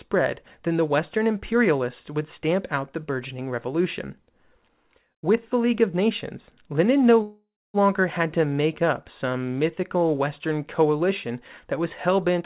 spread, then the Western imperialists would stamp out the burgeoning revolution. With the League of Nations, Lenin no longer had to make up some mythical Western coalition that was hell bent